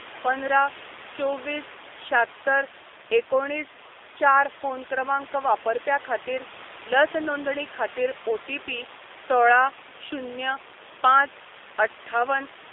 पंदरा चोवीस शात्तर एकोणिस चार फोन क्रमांक वापरप्या खातीर लस नोंदणी खातीर ओटीपी सोळा शुन्य पांच अठ्ठावन